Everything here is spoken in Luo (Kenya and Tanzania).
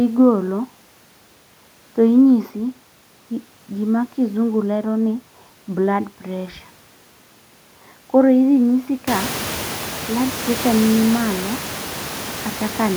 tigolo to inyisi gima kisungu lero ni blood pressure. Koro indinyisi ka blood pressure ni malo kata ka